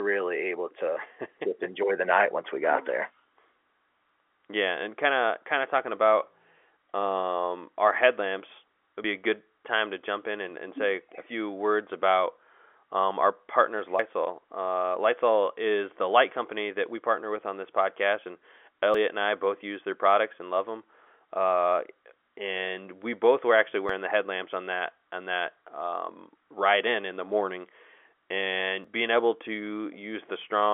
really able to just enjoy the night once we got there. Yeah, and kind of kind of talking about um, our headlamps would be a good time to jump in and, and say a few words about um, our partners LiteZall. Uh, is the light company that we partner with on this podcast, and Elliot and I both use their products and love them. Uh, and we both were actually wearing the headlamps on that and that um, ride in in the morning and being able to use the strong